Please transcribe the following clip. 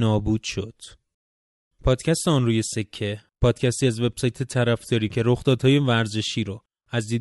نابود شد. پادکست آن روی سکه، پادکستی از وبسایت طرفداری که رخدادهای ورزشی رو از